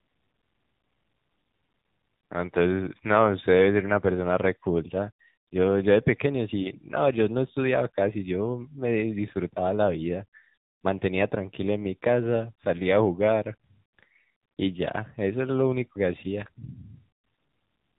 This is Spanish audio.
Ah, Entonces, no, usted debe ser una persona reculta. Yo, yo de pequeño sí, no, yo no estudiaba casi, yo me di- disfrutaba la vida, mantenía tranquilo en mi casa, salía a jugar y ya, eso es lo único que hacía.